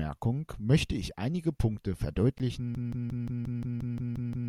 Vorbemerkung möchte ich einige Punkte verdeutlichen,